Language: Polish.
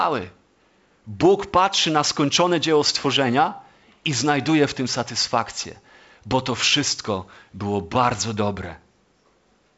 chwały. Bóg patrzy na skończone dzieło stworzenia i znajduje w tym satysfakcję, bo to wszystko było bardzo dobre.